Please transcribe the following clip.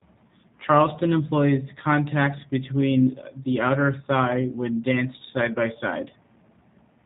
Charleston employs contact between the outer thighs when danced side-by-side.